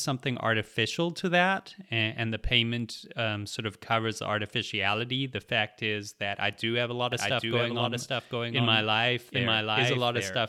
something artificial to that, and, and the payment um, sort of covers the artificiality. The fact is that I do have a lot of stuff going on in my life there is a lot of stuff